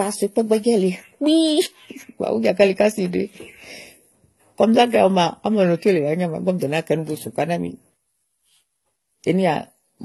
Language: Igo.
so ikpɛ́ gbɛ́jɛ́ lèe kpíí bà wú jà káli ká si kɔm zá kɛ maa ámɔ̀nɔtú èle àá nyamà ígbɔ ɔmi dò nàáa kɛ̀ úni bu sò kánàmi